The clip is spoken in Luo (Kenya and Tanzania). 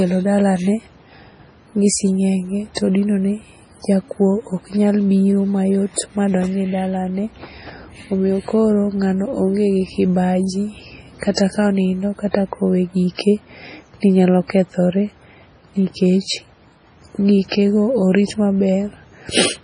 ochielo dalane gi sing'enge to odinone jakuo ok nyal biro mayot ma donj e dalane omiyo koro ng'ano onge gi kibaji kata konindo kata kowe gike ni nyalo kethore nikech gike go orit maber.